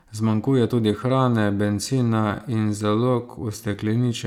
Zmanjkuje tudi hrane, bencina in zalog ustekleničene